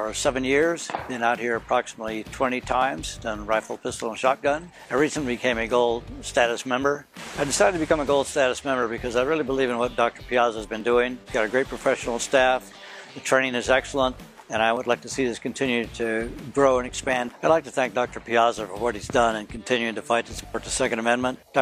seven years, been out here approximately 20 times, done rifle, pistol, and shotgun. I recently became a gold status member. I decided to become a gold status member because I really believe in what Dr. Piazza has been doing. He's got a great professional staff. The training is excellent and I would like to see this continue to grow and expand. I'd like to thank Dr. Piazza for what he's done and continuing to fight to support the Second Amendment.